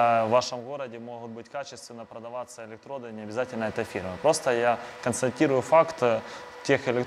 в вашем городе могут быть качественно продаваться электроды, не обязательно это фирма. Просто я констатирую факт э, тех